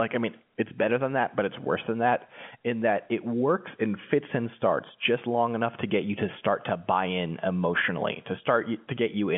Like, I mean, it's better than that, but it's worse than that in that it works and fits and starts just long enough to get you to start to buy in emotionally, to start to get you